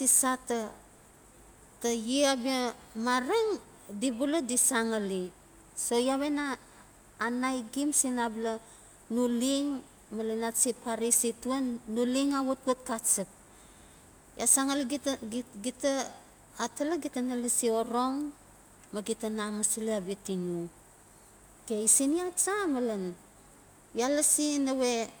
sa ta ta ye abia mareng di bula di san ngali so ya we na anai gim sin abala no leng malen ya ta se pare setavan no leng awatwat xachep, ya san ngali gita gita atala gita na lasi orong ma gita na amusili abia tino. Kay sin ya cha malen ya lasi nawe